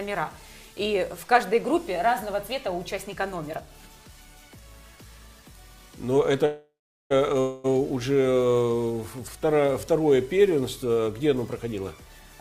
номера. И в каждой группе разного цвета у участника номера. Но это э, уже э, второ, второе первенство. Где оно проходило?